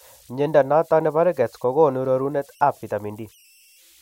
Mnyondo noton nebo Rickets kogonu rorunet ab vitamin D